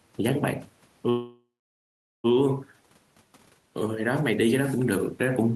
mày dắt mày ừ ừ thì đó mày đi cái đó cũng được cái đó cũng